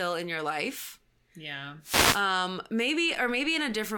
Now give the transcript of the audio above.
in your life. Yeah. Um, maybe or maybe in a different